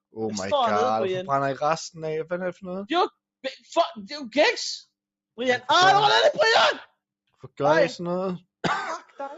Oh my god, du brænder I resten af? Hvad er det for noget? jo... For, det er jo geks! Brian! Ah, hvor er det, Brian! Hvorfor gør I sådan noget? Fuck dig,